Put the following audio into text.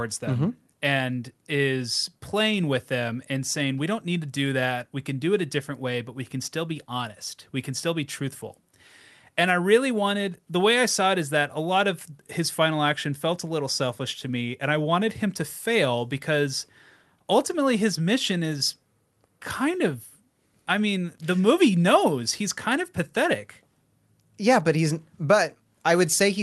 them. Mm-hmm. And is playing with them and saying, we don't need to do that. We can do it a different way, but we can still be honest. We can still be truthful. And I really wanted the way I saw it is that a lot of his final action felt a little selfish to me, and I wanted him to fail because ultimately his mission is kind of I mean, the movie knows he's kind of pathetic. Yeah, but he's but I would say he's